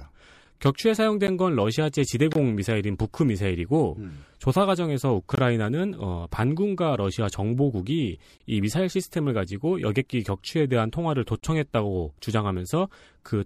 격추에 사용된 건 러시아제 지대공 미사일인 부크 미사일이고 음. 조사 과정에서 우크라이나는 어, 반군과 러시아 정보국이 이 미사일 시스템을 가지고 여객기 격추에 대한 통화를 도청했다고 주장하면서 그